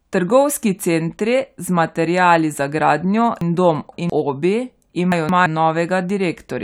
Trgovski centri z materiali za gradnjo in dom Obi imajo novega direktorja.